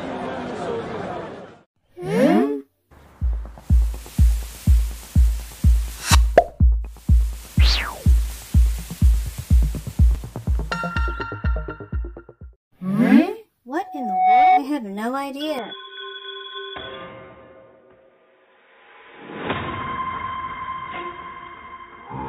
have no idea.